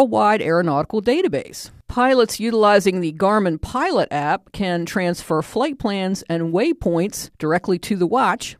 worldwide aeronautical database. Pilots utilizing the Garmin Pilot app can transfer flight plans and waypoints directly to the watch.